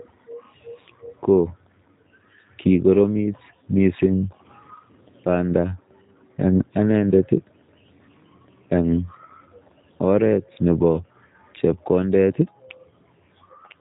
ko kikoromit mising banda en anendet en oret nebo chepkondet